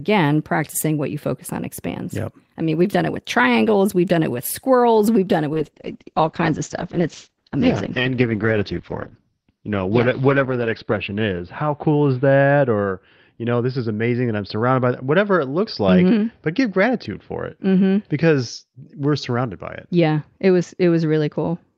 again practicing what you focus on expands yep. i mean we've done it with triangles we've done it with squirrels we've done it with uh, all kinds of stuff and it's amazing yeah, and giving gratitude for it you know what, yes. whatever that expression is how cool is that or you know this is amazing and i'm surrounded by that whatever it looks like mm-hmm. but give gratitude for it mm-hmm. because we're surrounded by it yeah it was it was really cool